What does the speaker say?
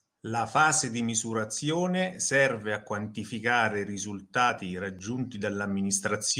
La fase di misurazione serve a quantificare i risultati raggiunti dall'amministrazione